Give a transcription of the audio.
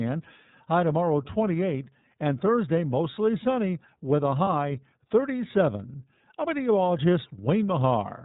High tomorrow, 28. And Thursday, mostly sunny with a high 37. I'm meteorologist Wayne Mahar.